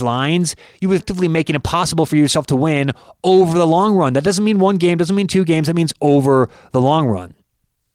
lines, you effectively make it impossible for yourself to win over the long run. That doesn't mean one game, doesn't mean two games, that means over the long run.